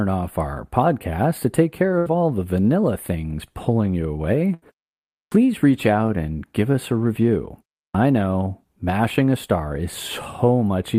off our podcast to take care of all the vanilla things pulling you away, please reach out and give us a review. I know mashing a star is so much